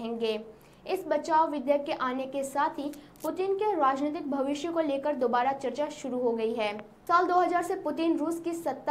रहेंगे इस बचाव विधेयक के आने के साथ ही पुतिन के राजनीतिक भविष्य को लेकर दोबारा चर्चा शुरू हो गई है साल 2000 से पुतिन रूस की सत्ता